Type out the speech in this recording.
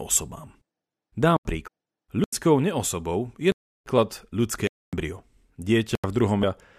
neosobám. Dám príklad. Ľudskou neosobou je napríklad ľudské embryo, dieťa v druhom vývoja,